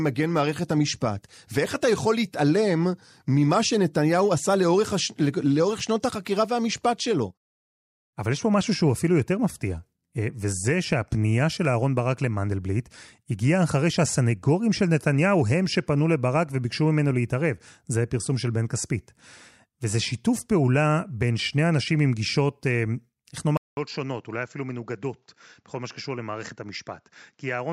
מגן מערכת המשפט, ואיך אתה יכול להתעלם ממה שנתניהו עשה לאורך, הש... לאורך שנות החקירה והמשפט שלו? אבל יש פה משהו שהוא אפילו יותר מפתיע. אה, וזה שהפנייה של אהרן ברק למנדלבליט הגיעה אחרי שהסנגורים של נתניהו הם שפנו לברק וביקשו ממנו להתערב. זה פרסום של בן כספית. וזה שיתוף פעולה בין שני אנשים עם גישות אה, איך נאמר, מאוד שונות, אולי אפילו מנוגדות, בכל מה שקשור למערכת המשפט. כי אהרן